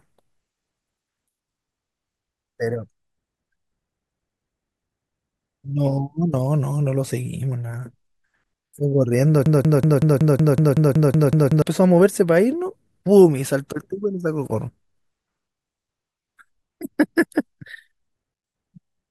Pero no, no, no, no lo seguimos, nada. Fue corriendo, empezó a moverse para irnos, ¡pum! Y saltó el tipo y nos sacó corno.